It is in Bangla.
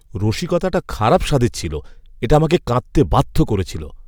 রসিকতাটি খারাপ স্বাদের ছিল; এটা আমাকে কাঁদতে বাধ্য করেছিল।